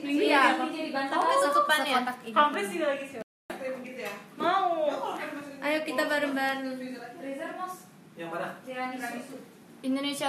Iya Tapi oh, ketutupan ya Sampai sini lagi sih iya Mau Ayo kita bareng-bareng Yang mana? Indonesia